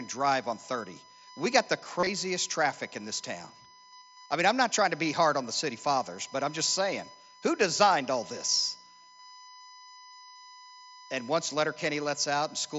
and drive on 30. We got the craziest traffic in this town. I mean, I'm not trying to be hard on the city fathers, but I'm just saying, who designed all this? And once Letterkenny lets out, and school